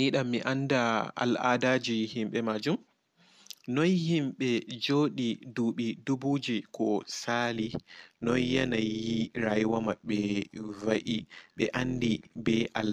yiɗan mi anda al adaaji himɓe maajum noi himɓe jooɗi ɗuɓi duɓuji ko saali noi yanai rayuwa maɓɓe wa'e ɓe andi allah